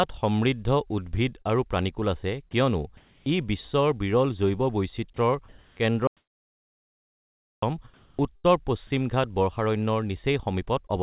সমৃদ্ধ উদ্ভিদ আৰু প্ৰাণীকূল আছে কিয়নো ই বিশ্বৰ বিৰল জৈৱ বৈচিত্ৰ্যৰ অন্যতম, উত্তৰ পশ্চিম ঘাট বৰ্ষাৰণ্যৰ নিচেই সমীপত